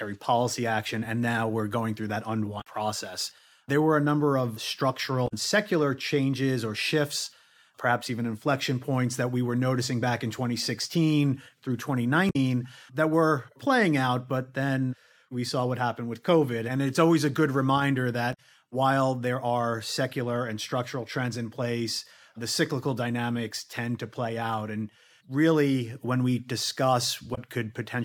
policy action, and now we're going through that unwind process. There were a number of structural and secular changes or shifts, perhaps even inflection points that we were noticing back in 2016 through 2019 that were playing out, but then we saw what happened with COVID. And it's always a good reminder that while there are secular and structural trends in place, the cyclical dynamics tend to play out. And really, when we discuss what could potentially